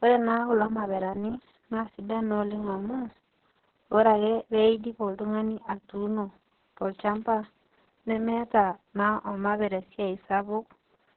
ore naa kuna maperani naasidan naa oleng' amu ore ake peeidip oltungani atuuno tol'chamba nemeeta naa olmapera esiai sapuk